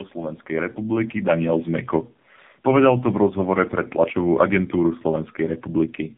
Slovenskej republiky Daniel Zmeko. Povedal to v rozhovore pre tlačovú agentúru Slovenskej republiky.